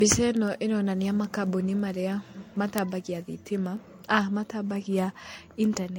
Mbica ĩno ĩronania makamboni marĩa matambagia intaneti